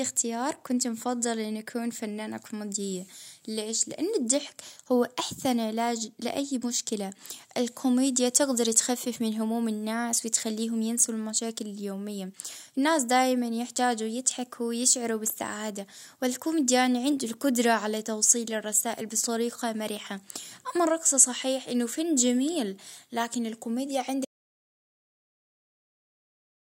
أن نكون فنان كوميدي على أني نكون راقص، لأنه الضحك علاج